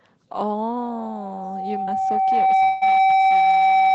orh you must soak it so not sticky anymore right